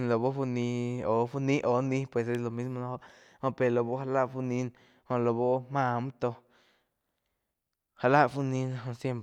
lau fu ni au ni pues es lo mismo jo óh pe lau já la fú nih jo lau máh muo, já la fú ni jo siempre